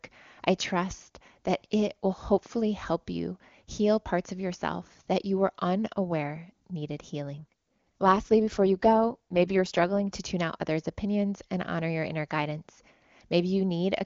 I trust that it will hopefully help you heal parts of yourself that you were unaware needed healing. Lastly, before you go, maybe you're struggling to tune out others' opinions and honor your inner guidance. Maybe you need a